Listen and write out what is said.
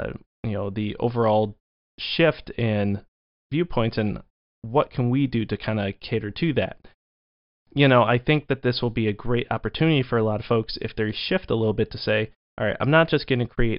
you know the overall shift in viewpoints and what can we do to kind of cater to that you know, I think that this will be a great opportunity for a lot of folks if they shift a little bit to say, all right, I'm not just going to create